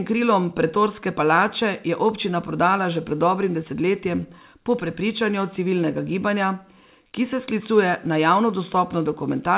krilom Pretorske palače je občina prodala že pred dobrim desetletjem, po prepričanju civilnega gibanja, ki se sklicuje na javno dostopno dokumentacijo,